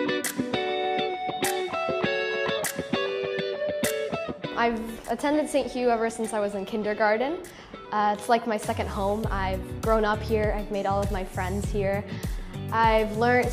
I've attended St. Hugh ever since I was in kindergarten. Uh, it's like my second home. I've grown up here, I've made all of my friends here. I've learned